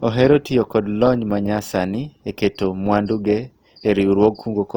ohero tiyo kod lony ma nya sani e keto mwandu ge e riwruog kungo